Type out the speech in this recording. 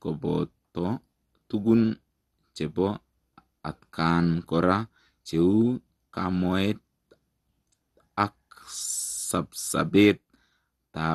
kobotoo tugun chepoo atakaan koraa cheu kamoet ak sapsabeet ap